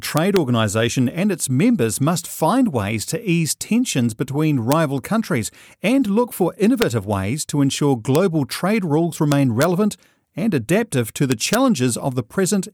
Trade Organization and its members must find ways to ease tensions between rival countries and look for innovative ways to ensure global trade rules remain relevant and adaptive to the challenges of the present